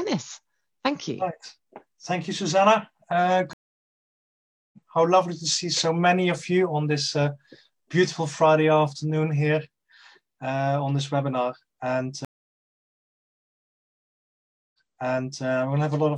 Dennis. Thank you. Right. Thank you, Susanna. Uh, good How lovely to see so many of you on this uh, beautiful Friday afternoon here uh, on this webinar. And uh, we will have a lot of